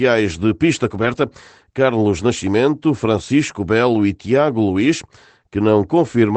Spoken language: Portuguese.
Mundiais de Pista Coberta: Carlos Nascimento, Francisco Belo e Tiago Luiz, que não confirmaram